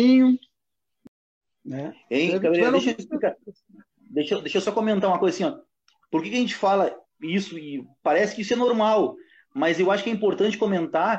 Ratinho. Né? Hein, teve, deixa, eu explicar. Deixa, deixa eu só comentar uma coisa assim, ó. Por que, que a gente fala isso e parece que isso é normal, mas eu acho que é importante comentar